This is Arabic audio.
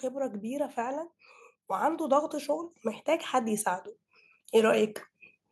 خبرة كبيرة فعلا وعنده ضغط شغل محتاج حد يساعده ايه رأيك